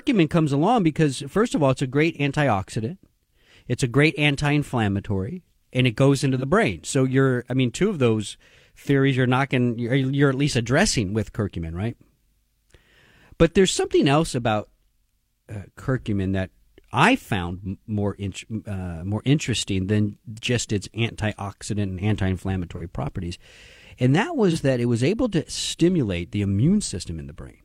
curcumin comes along because, first of all, it's a great antioxidant, it's a great anti inflammatory, and it goes into the brain. So you're, I mean, two of those theories you're knocking, you're, you're at least addressing with curcumin, right? But there's something else about uh, curcumin that I found more in, uh, more interesting than just its antioxidant and anti-inflammatory properties, and that was that it was able to stimulate the immune system in the brain.